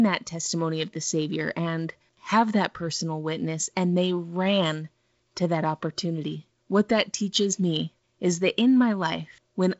that testimony of the Savior and have that personal witness, and they ran to that opportunity. What that teaches me is that in my life, when